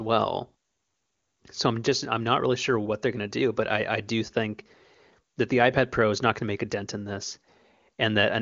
well. So I'm just I'm not really sure what they're going to do, but I, I do think that the iPad Pro is not going to make a dent in this, and that an